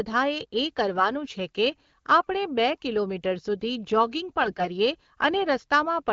બધાએ એ કરવાનું છે કે આપણે બે કિલોમીટર સુધી જૉગિંગ પણ કરીએ અને રસ્તામાં